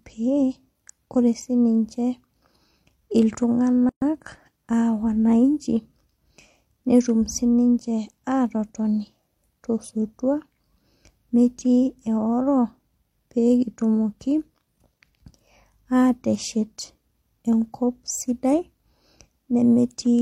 pee ore sii ninche iltung'ana aa wananchi netum sii ninche atotoni to sotua metii eoro pekitumoku ateshet enkop sidai nemeeti